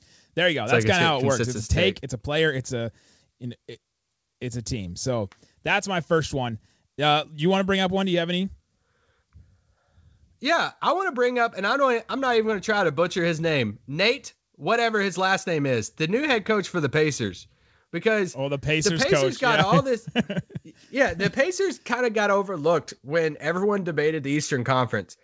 there you go. It's That's like kind of how it works. It's a take, take, It's a player. It's a in, it, it's a team. So that's my first one. Uh, you want to bring up one? Do you have any? Yeah, I want to bring up, and I don't. I'm not even going to try to butcher his name, Nate, whatever his last name is, the new head coach for the Pacers, because oh, the Pacers, the Pacers coach, got yeah. all this. yeah, the Pacers kind of got overlooked when everyone debated the Eastern Conference,